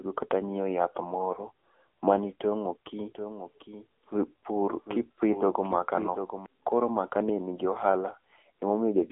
kata nyiewo yath moro manitong'o kipidhogo makano. Koro makani nigi ohala emomiyo ja